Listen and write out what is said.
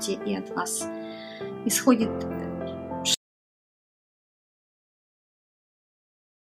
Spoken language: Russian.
и от вас исходит